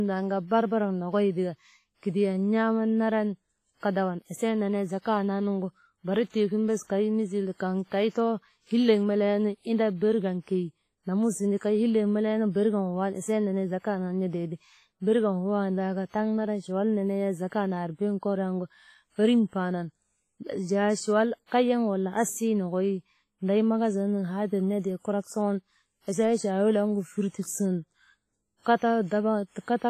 ndan kaa barbarak nokoy tika kidiyan n̰aaman, naran esee nenee kadawan zakaa naa nuŋgu barik tiigin bes «hesitation» kay too hillek meleenu inda ber kan keyi namus windi, kay hillek meleenu berek kan wawan esee nenen zaka nan n̰oteeti, ber kan wawaandaaka taŋ bes naran chuwal nenee yak zaka naa yak arbayin kooro waŋgu feriŋ faanan jaa chuwal kayaŋ, wala asii, nokoy nday magazan nun netee ti haadir kurak suŋun esee chawaawil waŋgu firtik sun «hesitation» kata,